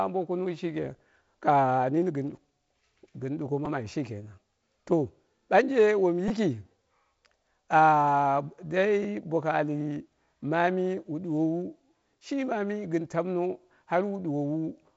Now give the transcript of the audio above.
ambo kunung shi kenan, ɓanje wom yiki ah dai boko al mami wu ɗuwowu, shi mamii gɨn tamno har wu ɗuwowu